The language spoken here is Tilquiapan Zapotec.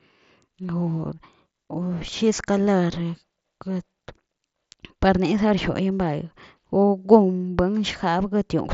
ob- obshez skalare, guet parne jarjirin bay o gon buenjshabkotioꞌ